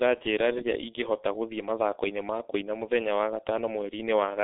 njĩĩra rĩrĩa ingĩhota gũthiĩ mathako-inĩ ma kũina mũthenya wa gatano mweri-inĩ wa